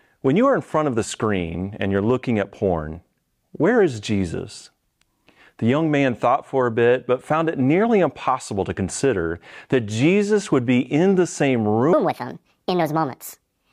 When you are in front of the screen and you're looking at porn, where is Jesus? The young man thought for a bit, but found it nearly impossible to consider that Jesus would be in the same room with them in those moments.